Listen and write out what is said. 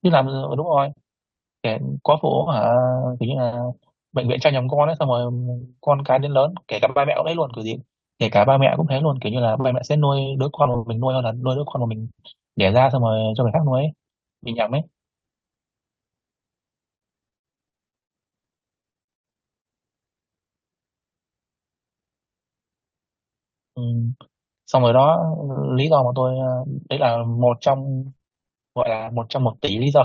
chứ làm ừ, đúng rồi kẻ có phụ hả kiểu như là bệnh viện cho nhầm con ấy xong rồi con cái đến lớn kể cả ba mẹ cũng đấy luôn kiểu gì kể cả ba mẹ cũng thế luôn kiểu như là ba mẹ sẽ nuôi đứa con mà mình nuôi hơn là nuôi đứa con mà mình đẻ ra xong rồi cho người khác nuôi ấy. mình nhầm ấy ừ. xong rồi đó lý do mà tôi ờ, đấy là một trong gọi là một trong một tỷ lý do